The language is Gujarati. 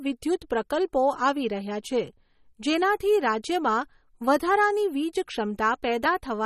વિદ્યુત પ્રકલ્પો આવી રહ્યા છે, જેનાથી રાજ્યમાં વધારાની વીજ ક્ષમતા પેદા થવાની